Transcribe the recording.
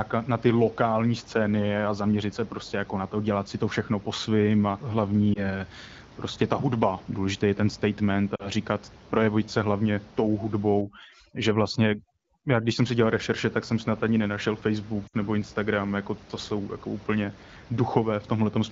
nějaká, na ty lokální scény a zaměřit se prostě jako na to, dělat si to všechno po svým a hlavní je prostě ta hudba. Důležitý je ten statement říkat, projevit se hlavně tou hudbou, že vlastně já když jsem si dělal rešerše, tak jsem snad ani nenašel Facebook nebo Instagram, jako to jsou jako úplně duchové v tomhle